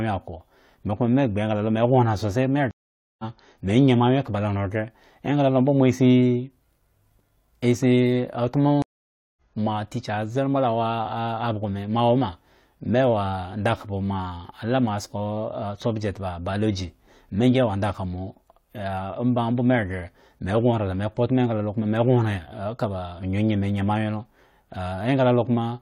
ako me kuma me gbu engla lo me gnoran sosai me me nye moanwyen eka ba lo ran gre engla lomba mo si asi otmo mateacher aze mbo awo abgo me la wo mo me wa andakhpo ma li sko osubject ba biology me ngi awo andakhpo mo omba ngaa me gre me go ran da me kpo otmo engla lo kuma me go ran akaba onyenye ba me enya moanwyen lo 'oh" engla kuma